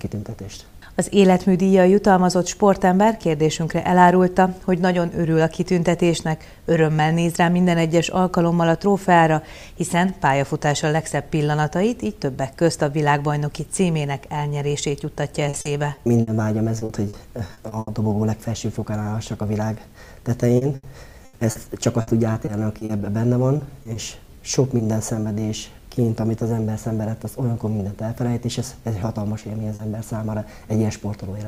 kitüntetést. Az életműdíja jutalmazott sportember kérdésünkre elárulta, hogy nagyon örül a kitüntetésnek, örömmel néz rá minden egyes alkalommal a trófeára, hiszen pályafutása legszebb pillanatait, így többek közt a világbajnoki címének elnyerését juttatja eszébe. Minden vágyam ez volt, hogy a dobogó legfelső fokán állhassak a világ tetején, ezt csak azt tudja átélni, aki ebben benne van, és sok minden szenvedés kint, amit az ember szenvedett, az olyankor mindent elfelejt, és ez egy hatalmas élmény az ember számára egy ilyen sportoló